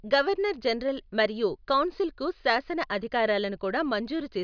governor general మరియు కౌన్సిల్కు శాసన అధికారాలను కూడా మంజూరు